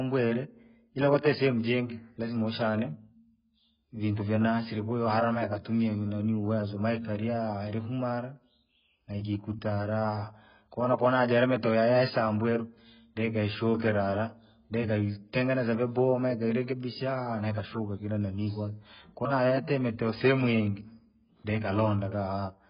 sambwire, ila kote sehemu jiingi, lazima ushane, vintu vyanasire kwaiyo hara maikatumi nani uwezo maikaria irifuma hara. naikikuta hara, kona konajaa iremiteo yaa- yasambweru, deikashukira hara, dee ikatengeneza vyaboha meikarekebisha! Naikashuwa kurenanii kwachwe, koona yatii miteo sehemu yingi. deikalonda